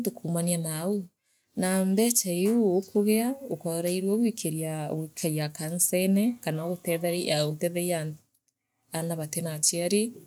kuumania naau naa na mbecha iu ukugia ukoorairua gwikiria gwikagia kanisene kana guthethaina aara batiraachiari